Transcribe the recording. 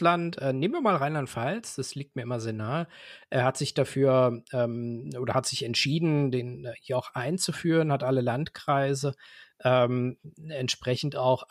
äh, nehmen wir mal Rheinland-Pfalz, das liegt mir immer sehr nahe, er hat sich dafür ähm, oder hat sich entschieden, den äh, hier auch einzuführen, hat alle Landkreise ähm, entsprechend auch